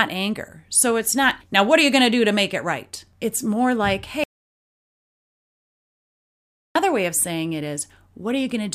anger. So it's not, Now, what are you going to do to make it right? It's more like, Hey, another way of saying it is, What are you going to